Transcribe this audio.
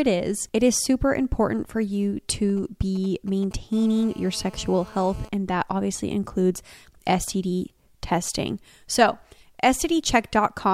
is, it is super important for you to be maintaining your sexual health, and that obviously includes STD testing. So, STDCheck.com